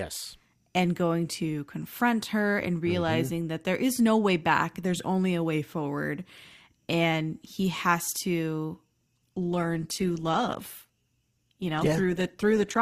Yes and going to confront her and mm-hmm. realizing mm-hmm. that there is no way back, there's only a way forward. And he has to learn to love, you know, yeah. through the through the